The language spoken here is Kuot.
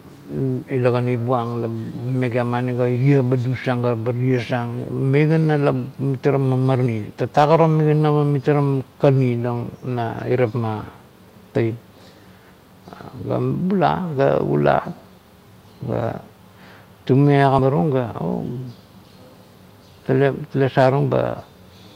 ila kani buang la megaman eba tusdang ga tie and migana la mitara mamarani tatak arom migana pa mitara kanani na irap ma teip ga bula ga ula ga tume agmiarung ga tale saverong ba